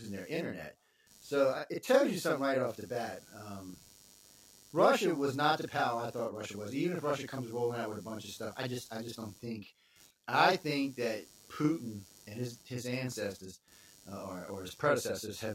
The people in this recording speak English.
their internet, so it tells you something right off the bat. Um, Russia was not the power I thought Russia was. Even if Russia comes rolling out with a bunch of stuff, I just, I just don't think. I think that Putin and his his ancestors. Uh, or, or his predecessors have